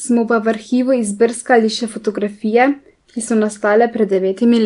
Smo pa v arhivu izbrskali še fotografije, ki so nastale pred devetimi